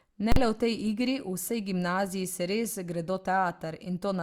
Ne le v tej igri, v vsej gimnaziji se res gredo teater, in to